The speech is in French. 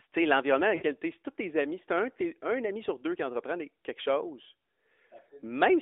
c'est l'environnement dans lequel tu es, tous tes amis, c'est un, un ami sur deux qui entreprend quelque chose, même